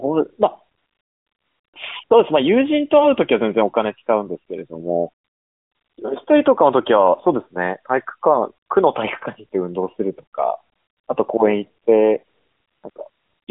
ほんまあ、そうです。まあ、友人と会うときは全然お金使うんですけれども、自分一人とかのときは、そうですね、体育館、区の体育館に行って運動するとか、あと公園行って、なんか、